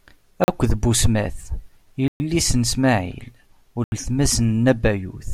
Akked Busmat, yelli-s n Ismaɛil, weltma-s n Nabayut.